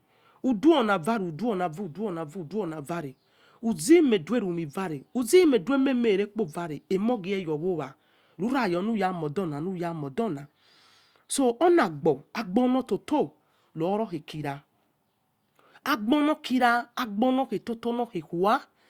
uchiola vare, uchiola vare, uduola vare, uzime clu ememe rerekpo vare, emagho yeowa lukha yo. nura modoni lukha modona, so. orlagbo agbo toto, agbo no kira ausolo kira. Aigbo noghe toto loghe ghue